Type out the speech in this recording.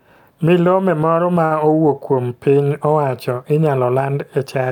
Milome moro ma owuok kuom piny owacho inyalo land e chadi